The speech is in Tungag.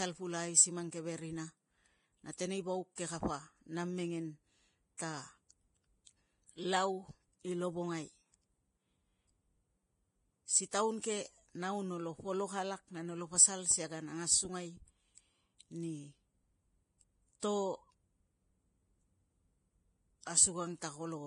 pulakai si mang keve rina. Na tenei vauk ke kapa na mengen ta lau i lovongai, si taun ke nau nolo pollok alak na nolo pasal asi kag an angasungai ni to asukang ta kolo